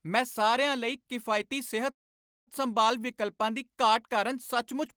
ਮੈਂ ਸਾਰਿਆਂ ਲਈ ਕਿਫਾਇਤੀ ਸਿਹਤ ਸੰਭਾਲ ਵਿਕਲਪਾਂ ਦੀ ਘਾਟ ਕਾਰਨ ਸੱਚਮੁੱਚ